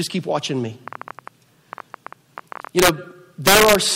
just keep watching me. You know, there are some